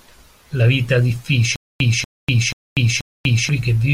La vita difficile che vive